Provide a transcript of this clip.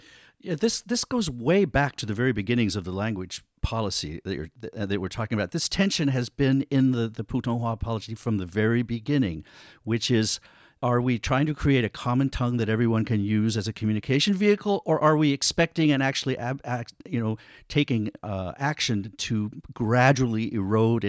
Yeah, this this goes way back to the very beginnings of the language policy that, you're, that we're talking about. This tension has been in the the Putonghua policy from the very beginning, which is are we trying to create a common tongue that everyone can use as a communication vehicle, or are we expecting and actually, ab- act, you know, taking uh, action to gradually erode